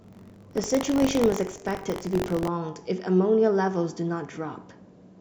the situation was expected to be prolonged if ammonia Levels do not drop